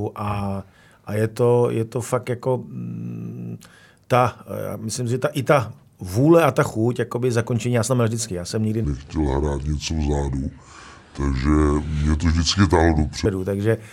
a, a je, to, je to fakt jako mm, ta, ta, eh, myslím, že ta, i ta vůle a ta chuť, jakoby zakončení, já jsem vždycky, já jsem nikdy nechtěl hrát něco vzadu, takže mě to vždycky táhlo dopředu, takže